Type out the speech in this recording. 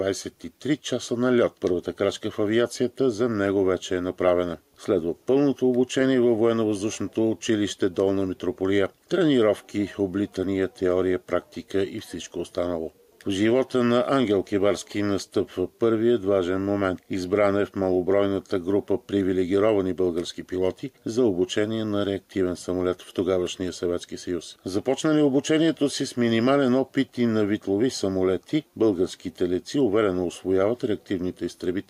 23 часа на лед. Първата крачка в авиацията за него вече е направена. Следва пълното обучение във военно-въздушното училище Долна Митрополия. Тренировки, облитания, теория, практика и всичко останало. В живота на Ангел Кибарски настъпва първият важен момент. Избран е в малобройната група привилегировани български пилоти за обучение на реактивен самолет в тогавашния Съветски съюз. Започнали обучението си с минимален опит и на витлови самолети, българските леци уверено освояват реактивните изтребители